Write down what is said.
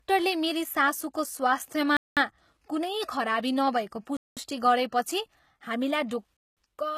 डाक्टरले मेरी सासुको स्वास्थ्यमा कुनै खराबी नभएको पुष्टि गरेपछि हामीलाई ढुक्क